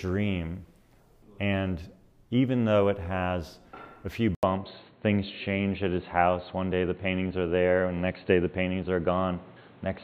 dream. And even though it has a few bumps. Things change at his house. One day the paintings are there, and next day the paintings are gone. Next